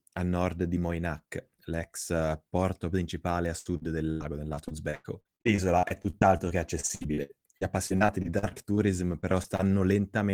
a nord di Moynak, l'ex porto principale a sud del lago, nel lato uzbeko. L'isola è tutt'altro che accessibile. Gli appassionati di dark tourism però stanno lentamente